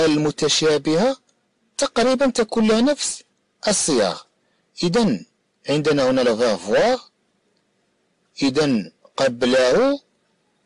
المتشابهة تقريبا تكون لها نفس الصياغ إذا عندنا هنا لو فافوار إذا قبله